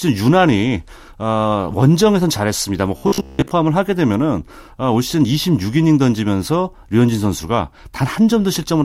유난히 어, 원정에선 잘했습니다. 뭐 호주까지 포함을 하게 되면은 어, 올 시즌 26이닝 던지면서 류현진 선수가 단 한 점도 실점을